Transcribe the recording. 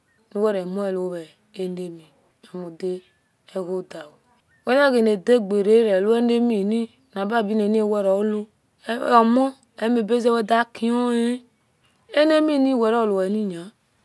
uweremuo vanimi rudaegodiao weni gedagere rowanimi nababinini weuwe roru omo amibizeubuedi kihi anminuweroweni